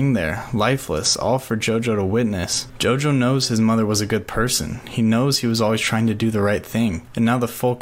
there, lifeless, all for Jojo to witness. Jojo knows his mother was a good person. He knows he was always trying to do the right thing, and now the full